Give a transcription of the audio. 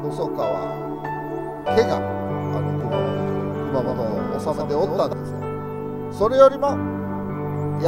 細川家があの熊本熊本を治めておったんですがそれよりもや